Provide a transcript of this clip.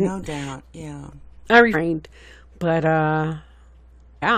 No doubt. Yeah. I refrained, but uh, yeah,